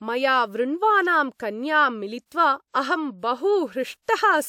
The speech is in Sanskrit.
मया वृण्वानां कन्यां मिलित्वा अहं बहु हृष्टः